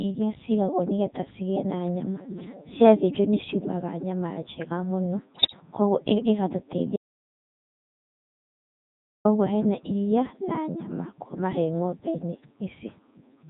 iria cigagwo nĩgetha cigĩe na nyama, ciathĩnjuo nĩ ciumaga nyama njega mũno, koguo igatũteithia Koguo hena iria na nyama, kuma he ngombe-inĩ ici.